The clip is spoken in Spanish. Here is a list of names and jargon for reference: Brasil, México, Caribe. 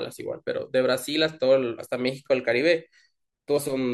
malas igual, pero de Brasil hasta, todo el- hasta México, el Caribe, todas son